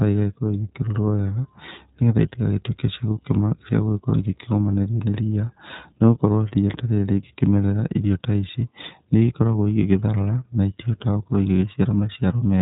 igagĩkorwo igĩkĩrorwo wega, nĩgetha citigagĩtuĩke cia gũkorwo igĩkĩgomanĩrio nĩ ria, nĩ gũkorwo ria ta rĩrĩ rĩngĩkĩmerera irio ta ici, nĩ igĩkoragwo igĩgĩtharara, na itihotaga gũkorwo igĩgĩciara maciaro